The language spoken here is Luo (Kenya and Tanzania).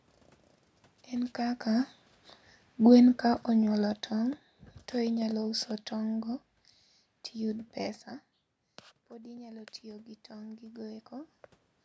En kaka gwenka onyuolo tong' to inyalo uso tong' go to iyudo pesa pod inyalo tiyo gi tong' gigo eko